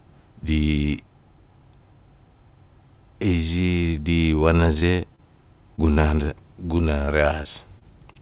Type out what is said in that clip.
di izi di waan a ze guna guna rexaas.